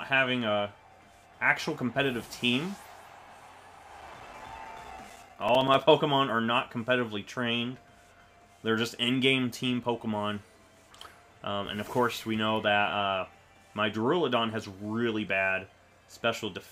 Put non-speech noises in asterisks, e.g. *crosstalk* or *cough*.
having a actual competitive team. All of my *laughs* Pokemon are not competitively trained. They're just in-game team Pokemon. Um, and of course, we know that uh, my Duraludon has really bad special